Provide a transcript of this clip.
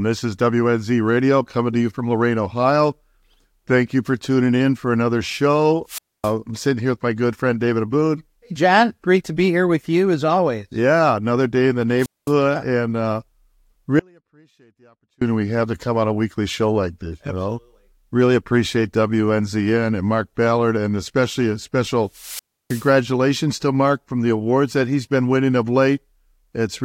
This is WNZ Radio coming to you from Lorain, Ohio. Thank you for tuning in for another show. I'm sitting here with my good friend David Aboud. Hey, John, great to be here with you as always. Yeah, another day in the neighborhood, and uh, really we have to come on a weekly show like this. You Absolutely. know, really appreciate WNZN and Mark Ballard, and especially a special congratulations to Mark from the awards that he's been winning of late it's